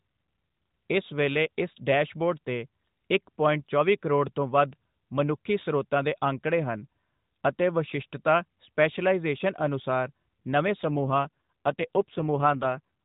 ਇਸ ਵੇਲੇ ਇਸ ਡੈਸ਼ਬੋਰਡ ਤੇ ਇੱਕ ਪੋਇੰਟ ਚੌਵੀ ਕਰੋੜ ਤੋਂ ਵੱਧ ਮਨੁੱਖੀ ਸਰੋਤਾਂ ਦੇ ਅੰਕੜੇ ਹਨ ਅਤੇ ਵਿਸ਼ਿਸ਼ਟਤਾ ਸਪੈਸ਼ਲਾਇਜ਼ੇਸ਼ਨ ਅਨੁਸਾਰ ਨਵੇਂ ਸਮੂਹਾਂ ਅਤੇ ਉੱਪ ਸਮੂਹਾਂ ਦਾ